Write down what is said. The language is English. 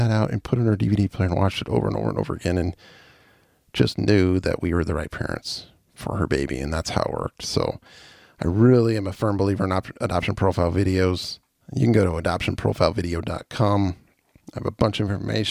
that out and put in her DVD player and watched it over and over and over again and just knew that we were the right parents for her baby. And that's how it worked. So I really am a firm believer in op- adoption profile videos. You can go to adoptionprofilevideo.com. I have a bunch of information